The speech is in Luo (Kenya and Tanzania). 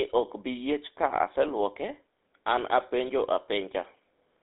ok bi yiech ka aselwoke?,an apenjo apenja